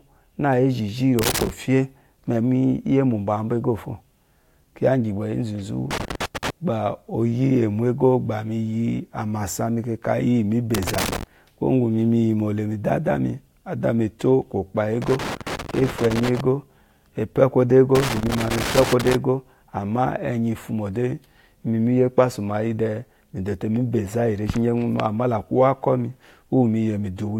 nǎ ézhìzhírì, ó kò fyé mu ɛmyi íyì émwù mbàmbà égó fô. Kyiya ìŋgyì gbà ěnzù nzú gbà o yí èmwù égó gbà mi yi àmàsa mɛkɛkà yí íyì mǐ bà ɛzà le. Kwuwó ŋgwù imi mi yìmò le mi dù ádá mi. Ádá mi e tó kwɔ̀kpà égó, ě fu ɛ̀nyɔ égó, e pɛ́ kwɔ́dá égó, imi ma, mi pɛ́ kwɔ́da égó, àmâ ɛnyɔ ifumò dé, imi mí yi ɛ́kpásù ma yí dɛɛ, mì do te mǐ bà ɛ̀zà íyì réshí ŋgyì ɛ́myi mô, àmá là a kwu úwákɔ́ mi, úwù mi yè mi dù wu